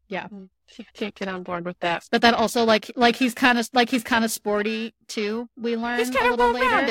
Yeah. Mm-hmm. I can't get on board with that. But then also like like he's kind of like he's kind of sporty too. We learned he's kind of well rounded.